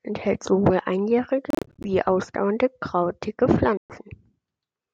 enthält sowohl einjährige wie ausdauernde krautige Pflanzen.